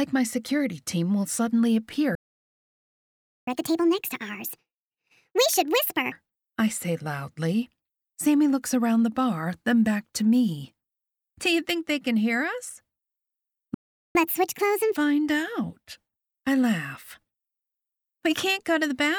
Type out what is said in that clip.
like my security team will suddenly appear at the table next to ours. We should whisper, I say loudly. Sammy looks around the bar, then back to me. Do you think they can hear us? Let's switch clothes and find out. I laugh. We can't go to the